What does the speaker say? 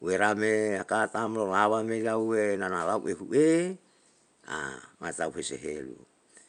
wera me haka tam lawa ilauwe nanalau ehu'e, matau hesehel,